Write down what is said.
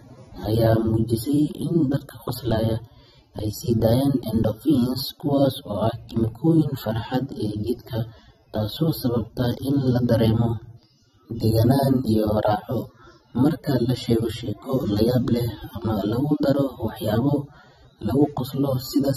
ayaa muujisay in dadka qoslaya ay sii daayaan endorphins, kuwaas oo ah kiimikooyinka farxadda ee jidhka, taasoo sababta in la dareemo degganaan iyo raaxo. Marka la sheego sheeko la yaab leh ama lagu daro waxyaabo lagu qoslo sida